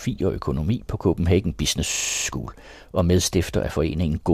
og økonomi på Copenhagen Business School og medstifter af foreningen